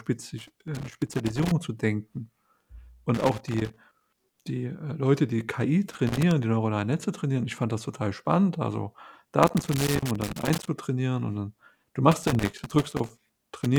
Spezi eine Spezialisierung zu denken und auch die, die äh, Leute, die KI trainieren, die neuronalen Netze trainieren, ich fand das total spannend, also Daten zu nehmen und dann einzutrainieren und dann, du machst ja nichts, du drückst auf Trainiere